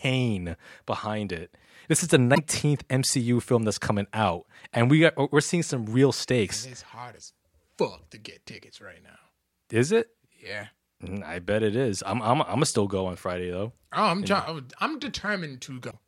pain behind it. This is the 19th MCU film that's coming out, and we are, we're seeing some real stakes. And it's hard as fuck to get tickets right now. Is it? Yeah. Mm, I bet it is. I'm I'm I'm still go on Friday though. Oh, I'm jo- I'm determined to go.